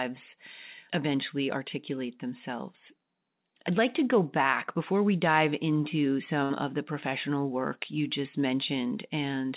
lives eventually articulate themselves. I'd like to go back before we dive into some of the professional work you just mentioned and